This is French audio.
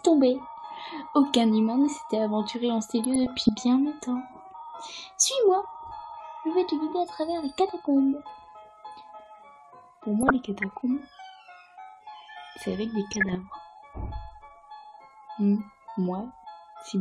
tombé. Aucun humain ne s'était aventuré en ces lieux depuis bien longtemps. Suis-moi, je vais te guider à travers les catacombes. Pour moi, les catacombes, c'est avec des cadavres. Hmm, moi, si